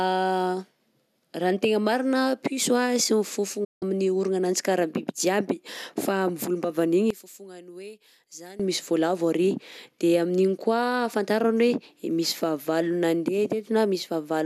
raha ny tegna marina piso anh sy mifofogna amin'ny orognananjy karaha biby jiaby fa am'volom-bavany igny hifofognany hoe zany misy voalavo arÿ, de amin'iny koa ahafantarany hoe misy fahavalo nandeha teto na misy fahavalo